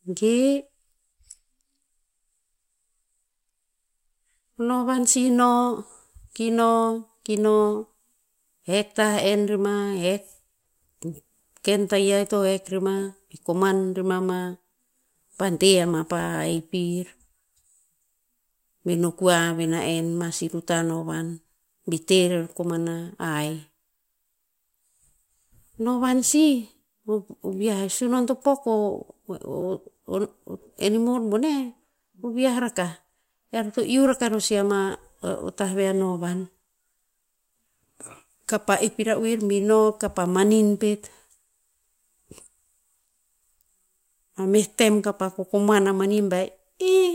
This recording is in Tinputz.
Ge. Novan si no, ki no, ki no, hek tah en rema hek, ken tayiah ir to hek rema koman rema pa de ama pa haih pir. Ven o kua ven na en ma si ruta novan bi te rer koman a haih. Novan sih o- o viah e sunon to pok o enimor boneh, o vi'ah rakah. Ear to iu rakah i ror sih ama o tah ve a novan. Kapa ep i ra'oer bi nov kapa manin pet. Mameh tem kapa kokoman a mani bah, ih,